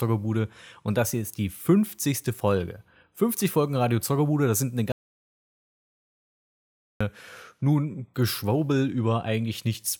Zockerbude und das hier ist die 50. Folge. 50 Folgen Radio Zockerbude, das sind eine ganze Menge nun Geschwobel über eigentlich nichts